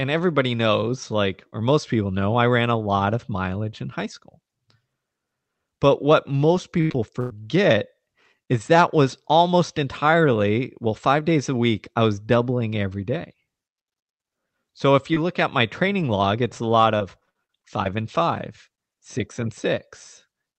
And everybody knows, like, or most people know, I ran a lot of mileage in high school. But what most people forget is that was almost entirely, well, five days a week, I was doubling every day. So if you look at my training log, it's a lot of five and five, six and six,